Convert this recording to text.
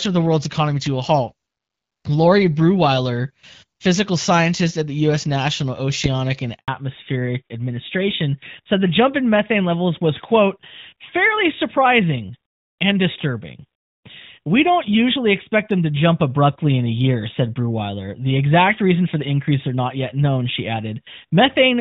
of the world's economy to a halt. Lori Bruhwiler, physical scientist at the U.S. National Oceanic and Atmospheric Administration, said the jump in methane levels was quote fairly surprising and disturbing. We don't usually expect them to jump abruptly in a year, said Bruhwiler. The exact reason for the increase are not yet known, she added. Methane,